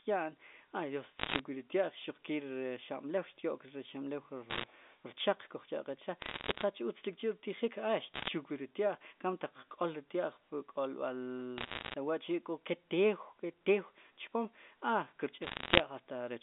xtqya'n hay dios xtchugrik ri yya'j ke ri resamlew xtyo'k rchaq kujcha'qe chee i qa utz chikchi' rtijik xtchugrik ri tya'j a kon taq qk'ol ri tya'j pk'olb'al a wa'chi' keel tew, ke tew chpom a kirch'iij ri tya'j hasta rech